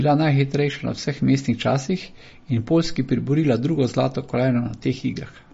bila najhitrejša na vseh vmesnih časih in Poljski priborila drugo zlato kolajno na teh igrah.